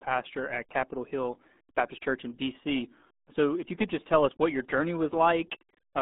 pastor at Capitol Hill Baptist Church in D.C. So if you could just tell us what your journey was like,